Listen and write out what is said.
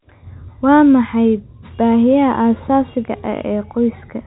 Waa maxay baahiyaha aasaasiga ah ee qoyska?